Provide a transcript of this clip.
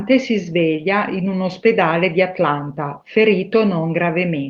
si sveglia in un ospedale di Atlanta, ferito non gravemente.